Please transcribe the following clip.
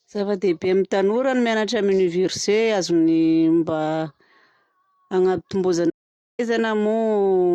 Zava-dehibe amin'ny tanora ny mianatra amin'ny oniversite. Azony mba hanatombozana fahazaina moa